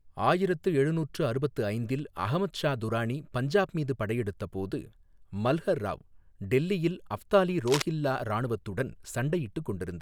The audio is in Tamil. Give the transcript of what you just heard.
ஆயிரத்து எழுநூற்று அறுபத்து ஐந்தில் அஹ்மத் ஷா துரானி பஞ்சாப் மீது படையெடுத்தபோது மல்ஹர் ராவ் டெல்லியில் அப்தாலி ரோஹில்லா இராணுவத்துடன் சண்டையிட்டுக் கொண்டிருந்தார்.